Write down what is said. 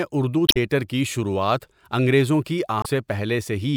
Urdu theatre کی شروعات انگریزو کی آمد سے پہلے سے ہی